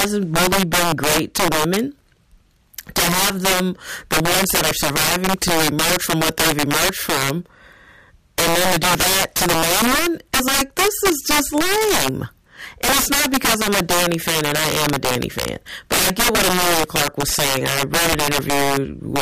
hasn't really been great to women to have them the ones that are surviving to emerge from what they've emerged from and then to do that to the main one is like this is just lame and it's not because I'm a Dany fan, and I am a Dany fan, but I get what Emilia Clarke was saying. I read an interview where